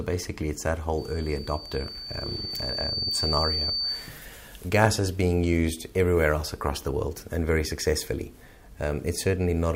basically, it's that whole early adopter um, uh, um, scenario gas is being used everywhere else across the world and very successfully. Um, it's certainly not